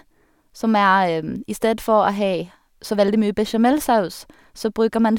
som er I stedet for å ha så veldig mye bechamelsaus, så bruker man